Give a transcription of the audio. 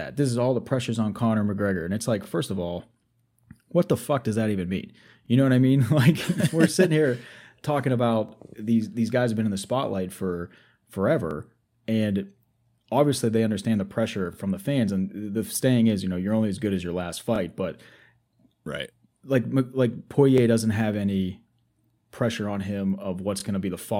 that. This is all the pressures on Conor McGregor, and it's like, first of all, what the fuck does that even mean? You know what I mean? Like we're sitting here talking about these these guys have been in the spotlight for forever, and obviously they understand the pressure from the fans, and the saying is, you know, you're only as good as your last fight, but right like like Poirier doesn't have any pressure on him of what's going to be the